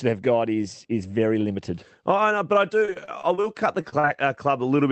they've got is is very limited. Oh, I know, but I do. I will cut the cl- uh, club a little